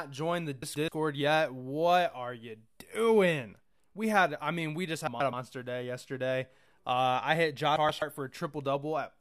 joined the Discord yet, what are you doing? We had, I mean, we just had a monster day yesterday. Uh, I hit Josh Hart for a triple double at